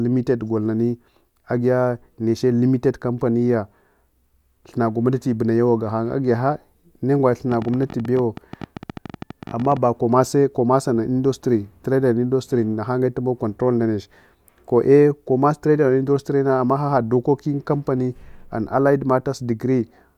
limited golni agiya niche limited kampaniya. Thanna gomnati baneyewo. Agi gha nengwaɗe thanna gomnati bewo amma ba komase, komas and industry trade and industry na hange tamog control ndaneche ko ae komas trade and industry na amma hahaɗ dokokin kompani and alied malas nacrat